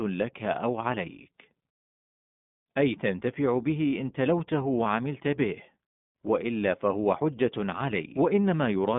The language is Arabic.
لك أو عليك اي تنتفع به ان تلوته وعملت به والا فهو حجه علي وانما يراد